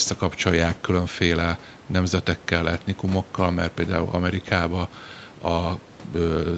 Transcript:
összekapcsolják különféle nemzetekkel, etnikumokkal, mert például Amerikába a